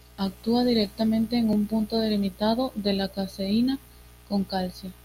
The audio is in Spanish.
Actúa directamente en un punto delimitado de la caseína con calcio.